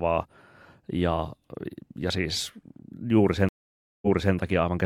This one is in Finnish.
ja, ja siis juuri sen takia aivan